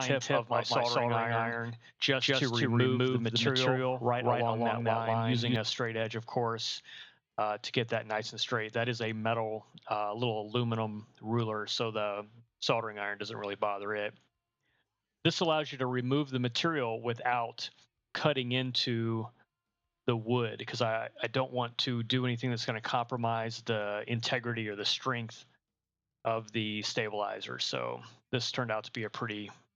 tip of my soldering iron just to remove the material right along that line using a straight edge, of course. Uh, to get that nice and straight. That is a metal, uh, little aluminum ruler, so the soldering iron doesn't really bother it. This allows you to remove the material without cutting into the wood because I, I don't want to do anything that's going to compromise the integrity or the strength of the stabilizer. So this turned out to be a pretty